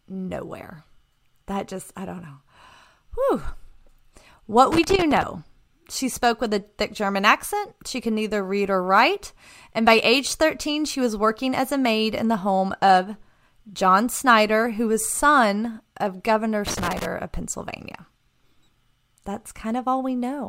nowhere. That just, I don't know. Whew. What we do know she spoke with a thick German accent. She could neither read or write. And by age 13, she was working as a maid in the home of John Snyder, who was son of Governor Snyder of Pennsylvania. That's kind of all we know.